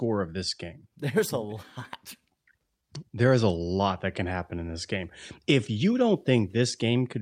score of this game, there's a lot. There is a lot that can happen in this game. If you don't think this game could